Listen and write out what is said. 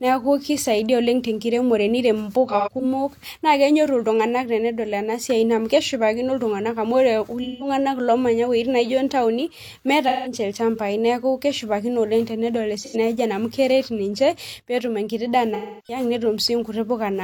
neeku keisidai oleng tenkiremore nirem imbuka kumok naakenyoru iltung'anak tenedol ena siai ino keshipakino iltung'anak amu ore kulie tung'anak loomanya iweitin naaijio neeku keshipakino oleng teneeku tenedol naijio ena amu keret ninche peetum endaa tiang netum impuka